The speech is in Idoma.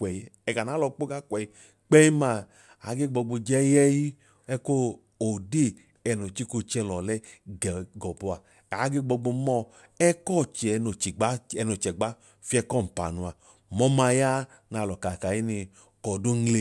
gaa kwẹyi kpẹm aa aage gbọọ gboo jẹyẹyi ekoo odee ẹnoo chiko chẹlọ lẹ gọbu a, aa gee gbọọ gboo mọọ ẹkọchẹ ẹnoo chẹgba ẹnoo chẹgba fiẹkọmpanua. Mọma ya ẹẹ nalọka k'ọdoo nwuleyi